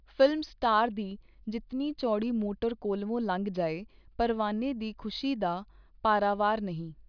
Film star ਦੀ ਜਿਤਨੀ ਚੌੜੀ ਮੋਟਰ ਕੋਲਵੋਂ ਲੰਘ ਜਾਏ, ਪਰਵਾਨੇ ਦੀ ਖੁਸ਼ੀ ਦਾ ਪਾਰਾਵਾਰ ਨਹੀਂ.